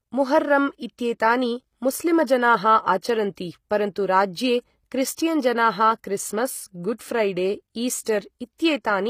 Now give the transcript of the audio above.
मुहर्रम् इत्येतानि मुस्लिम् जनाः आचरन्ति, परन्तु राज्ये क्रिस्टियन् जनाः क्रिस्मस्, गुड्फ्रैडे, ईस्टर इत्येतानि